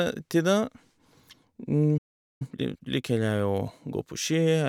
tida li liker jeg å gå på ski